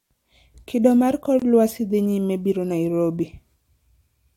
Kido mar kor lwasi dhi nyime biro Nairobi